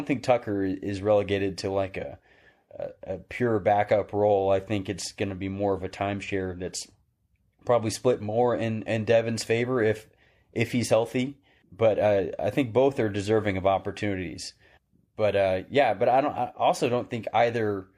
think Tucker is relegated to like a a, a pure backup role. I think it's going to be more of a timeshare that's probably split more in in Devin's favor if if he's healthy but uh, I think both are deserving of opportunities. But uh, yeah, but I don't. I also don't think either